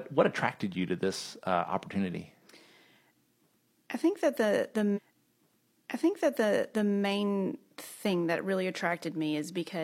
what attracted you to this uh, opportunity? I think that the the main thing that really attracted me is because